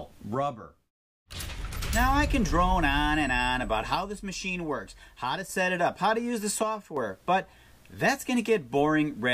rubber. Now I can drone on and on about how this machine works, how to set it up, how to use the software, but that's going to get boring